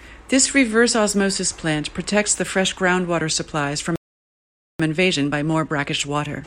This reverse-osmosis plant protects the fresh groundwater supplies from invasion by more brackish water.